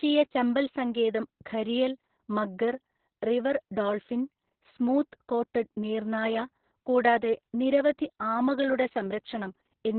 ചമ്പൽ സങ്കേതം gharial, mugger, river dolphin, smooth coated നീർനായ, കൂടാതെ നിരവധി ആമകളുടെ സംരക്ഷണം